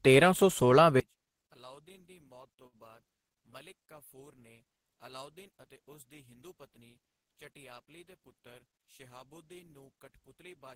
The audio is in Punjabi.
ਤੇਰਾਂ ਸੌ ਸੋਲਾਂ ਵਿੱਚ ਅਲਾਉਦੀਨ ਦੀ ਮੌਤ ਤੋਂ ਬਾਅਦ, ਮਲਿਕ ਕਾਫ਼ੂਰ ਨੇ ਅਲਾਊਦੀਨ ਅਤੇ ਉਸ ਦੀ ਹਿੰਦੂ ਪਤਨੀ ਝੱਟੀਆਪਲੀ ਦੇ ਪੁੱਤਰ ਸ਼ਿਹਾਬੂਦੀਨ ਨੂੰ ਕਠਪੁਤਲੀ ਬਾਦਸ਼ਾਹ ਨਿਯੁਕਤ